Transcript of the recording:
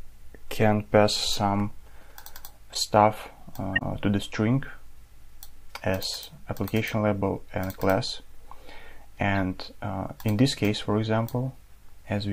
can pass some stuff uh, to the string as application label and class and uh, in this case for example as